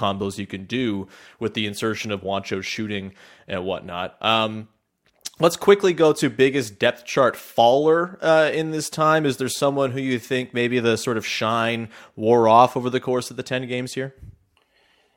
combos you can do with the insertion of Juancho shooting and whatnot. Um, Let's quickly go to biggest depth chart faller uh, in this time. Is there someone who you think maybe the sort of shine wore off over the course of the 10 games here?